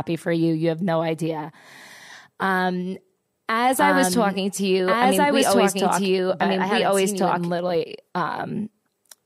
happy for you you have no idea um as i was talking to you i mean we always talk but i haven't seen you in literally um